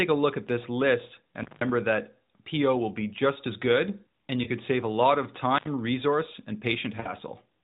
take a look at this list remember that PO will be just as good, and you could save a lot of time, resource, and patient hassle.